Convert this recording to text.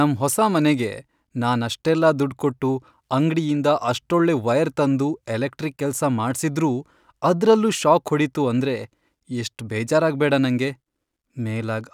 ನಮ್ ಹೊಸ ಮನೆಗೆ ನಾನ್ ಅಷ್ಟೆಲ್ಲ ದುಡ್ಡ್ ಕೊಟ್ಟು ಅಂಗ್ಡಿಯಿಂದ ಅಷ್ಟೊಳ್ಳೆ ವೈರ್ ತಂದು ಎಲೆಕ್ಟ್ರಿಕ್ ಕೆಲ್ಸ ಮಾಡ್ಸಿದ್ರೂ ಅದ್ರಲ್ಲೂ ಷಾಕ್ ಹೊಡೀತು ಅಂದ್ರೆ ಎಷ್ಟ್ ಬೇಜಾರಾಗ್ಬೇಡ ನಂಗೆ! ಮೇಲಾಗ್